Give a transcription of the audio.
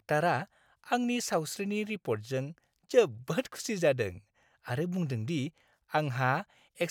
डाक्टारा आंनि सावस्रिनि रिप'र्टजों जोबोद खुसि जादों आरो बुंदों दि आंहा